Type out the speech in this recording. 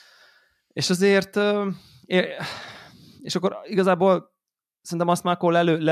És azért, és akkor igazából szerintem azt már akkor lelő,